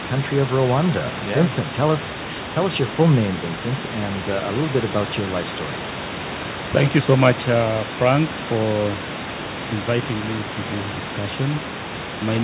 country of Rwanda. Yeah. Vincent, tell us, tell us your full name, Vincent, and uh, a little bit about your life story. Thank you so much, uh, Frank, for inviting me to this discussion. My